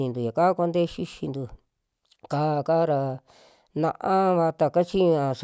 inintu, yaka kua ntee xixintu ka'á kaa ra na'avata kachiñua